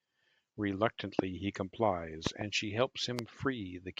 Reluctantly, he complies and she helps him free the